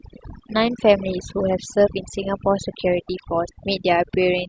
nine families who have served in Singapore's security forces made their appearance